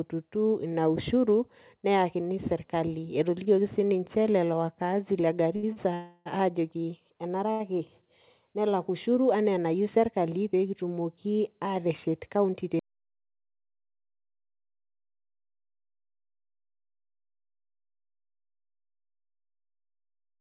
atasotutu ina ushuru neyakini sirkali. Etolikioki sininye lelo wakaazi le garissa ajoki kenare ake nelak ushuru naa enishiaa pee kitumoki ateshet county te